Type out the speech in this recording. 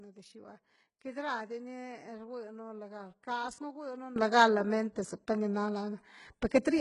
dixiu ah, queity radini rguënu legal, rcasnu guïnun legalmente zapa nina lani per quiety